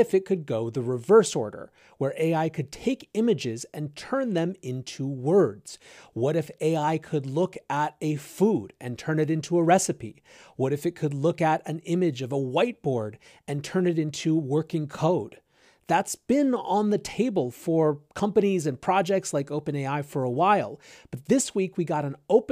if it could go the reverse order, where AI could take images and turn them into words? What if AI could look at a food and turn it into a recipe? What if it could look at an image of a whiteboard and turn it into working code? That's been on the table for companies and projects like OpenAI for a while. But this week, we got an open